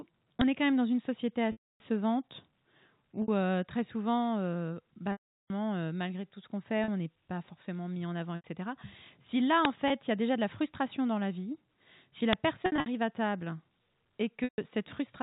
on est quand même dans une société assez décevante où euh, très souvent, bah, finalement, malgré tout ce qu'on fait, on n'est pas forcément mis en avant, etc. Si là, en fait, il y a déjà de la frustration dans la vie, si la personne arrive à table et que cette